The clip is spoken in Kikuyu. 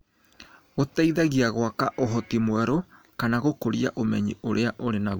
Gũteithagia gwaka ũhoti mwerũ kana gũkũria ũmenyi ũrĩa ũrĩ